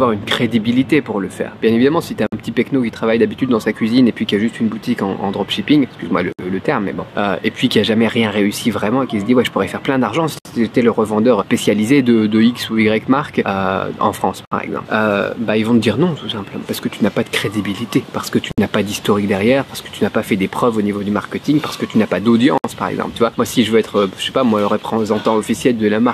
avoir une crédibilité pour le faire. Bien évidemment, si tu es un petit pecno qui travaille d'habitude dans sa cuisine et puis qui a juste une boutique en, dropshipping, excuse-moi le, terme, mais bon, euh, et puis qui a jamais rien réussi vraiment et qui se dit, ouais, je pourrais faire plein d'argent si j'étais le revendeur spécialisé de, X ou Y marque euh, en France, par exemple, euh, bah, ils vont te dire non, tout simplement, parce que tu n'as pas de crédibilité, parce que tu n'as pas d'historique derrière, parce que tu n'as pas fait des preuves au niveau du marketing, parce que tu n'as pas d'audience, par exemple. Tu vois, moi, si je veux être, je sais pas, moi, le représentant officiel de la